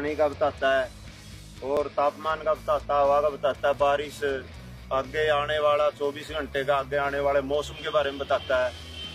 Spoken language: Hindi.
पानी का बताता है और तापमान का बताता है हवा का बताता है बारिश आगे आने वाला 24 घंटे का आगे आने वाले मौसम के बारे में बताता है